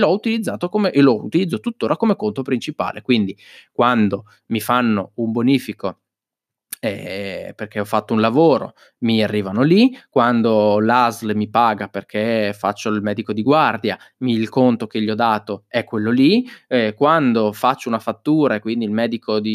l'ho utilizzato come, e lo utilizzo tuttora come conto principale. Quindi quando mi fanno un bonifico eh, perché ho fatto un lavoro, mi arrivano lì, quando l'ASL mi paga perché faccio il medico di guardia, mi, il conto che gli ho dato è quello lì, eh, quando faccio una fattura e quindi il medico